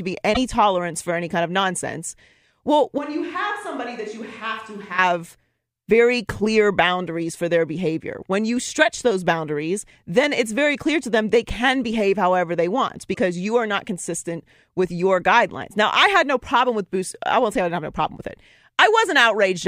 be any tolerance for any kind of nonsense, well, when you have somebody that you have to have very clear boundaries for their behavior. When you stretch those boundaries, then it's very clear to them they can behave however they want because you are not consistent with your guidelines. Now, I had no problem with Bruce. I won't say I didn't have no problem with it. I wasn't outraged